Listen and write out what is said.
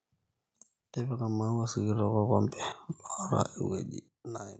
tipika maua sikitok olkompe loota ewueji naim